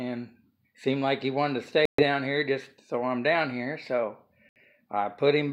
and seemed like he wanted to stay down here just so I'm down here. So I put him